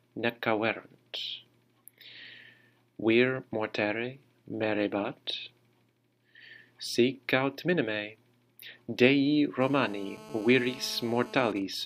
necaverunt vir mortare merebat sic caut minime dei romani viris mortalis